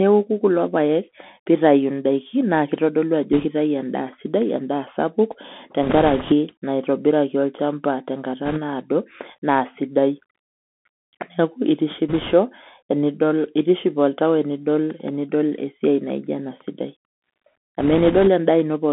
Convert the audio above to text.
eneoku kulo paek piitayu ndaikin naake itodolu ajo kitayu endaa sidai, endaa sapuk tenkaraki naitobiraki olchamba tenkata naado naa sidai. Neeku itishipisho enidol itiship oltau enidol enidol esiai naijo ena sidai amu enidol endaa ino